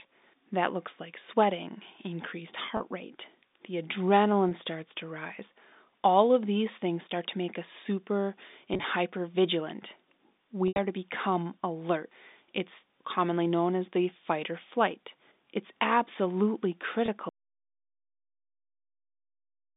That looks like sweating, increased heart rate. The adrenaline starts to rise. All of these things start to make us super and hyper vigilant. We are to become alert. It's commonly known as the fight or flight. It's absolutely critical